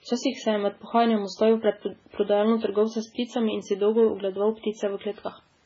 Včasih se je med pohajanjem ustavil pred prodajalno trgovca s pticami in si dolgo ogledoval ptice v kletkah.